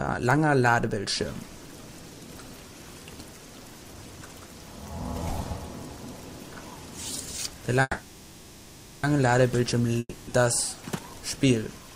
langer Ladebildschirm. Der lange Ladebildschirm lädt das Spiel.